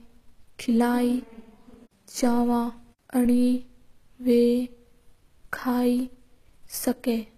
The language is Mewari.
दवा जन बा जायदा फैल